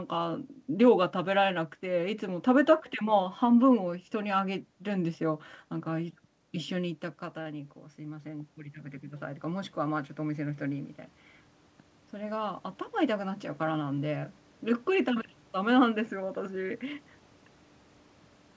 んか、量が食べられなくて、いつも食べたくても半分を人にあげるんですよ。なんか、い一緒に行った方に、こう、すいません、これ食べてくださいとか、もしくは、まあ、ちょっとお店の人に、みたいな。それが、頭痛くなっちゃうからなんで、ゆっくり食べなとダメなんですよ、私。